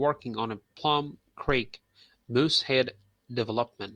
working on a Plum Creek Moosehead development.